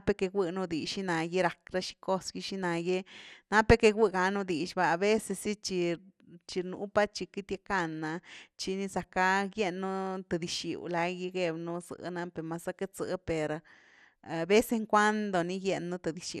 nú que giguinu dix xina gy rack ra xi cos’gy xina gy napnu que gigugánu dix va, aveces zy chi nú pa chi queity gackan’a chi ni zackgá gien nú th dix-xyw lai gi geby nú zë’ nany per mas zá queity zë, per, de vez en cuando ni gyen nú th dix-xyw’e